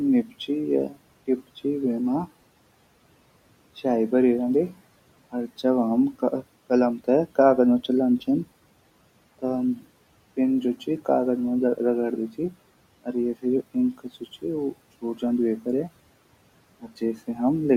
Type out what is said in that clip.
निब च या वेमा स्याई भरीं हूंदी। जब हम कलम थै कागज मा चलौंदा छन। तब पिन कागज मा रगडदी च अर ये से जू इंक च छूट जांदी वेफरे। जैसे हम